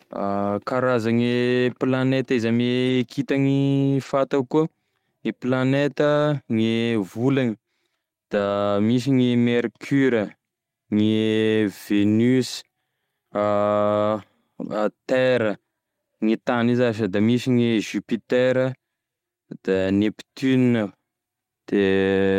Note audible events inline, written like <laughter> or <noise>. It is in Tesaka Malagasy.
<hesitation> Karazane planeta izy ame kintany fantako koa: e olaneta gne volagny da misy gne mercure, gne venus, <hesitation> terre, gne tany io zash, da misy gne jupiter, neptune de